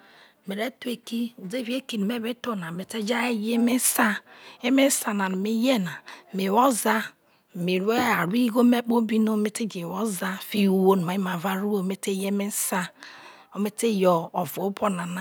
mere tho eki, udhoẹre eki me be tho na me, jeyo emo̱ esa, emọ esa no meye na, me who ozah me arue ghonre kpobi no me teje who ozah fiho uulwho no inai mava rona me teye emọ esa, re meteye ọvo obọnana,